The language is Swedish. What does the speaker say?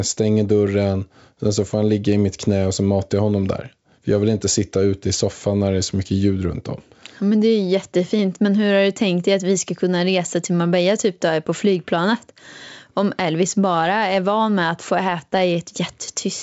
stänger dörren. Sen så får han ligga i mitt knä och så matar jag honom där. För jag vill inte sitta ute i soffan när det är så mycket ljud runt om. Men det är jättefint. Men hur har du tänkt dig att vi ska kunna resa till Marbella typ då på flygplanet? Om Elvis bara är van med att få äta i ett jättetyst